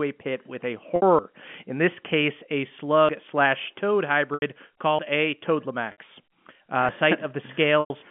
a pit with a horror. In this case, a slug slash toad hybrid called a Toadlamax. Uh, sight of the scales